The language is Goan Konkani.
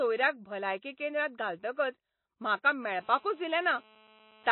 सोयऱ्याक भलायकी केंद्रात घालतकच म्हाका मेळपाकूच दिलें ना.